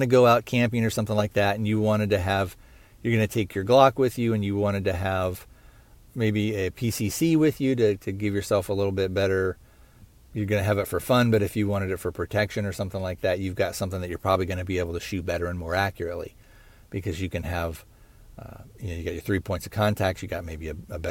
to go out camping or something like that, and you wanted to have, you're going to take your Glock with you, and you wanted to have maybe a PCC with you to, to give yourself a little bit better. You're going to have it for fun, but if you wanted it for protection or something like that, you've got something that you're probably going to be able to shoot better and more accurately because you can have, uh, you know, you got your three points of contact, you got maybe a, a better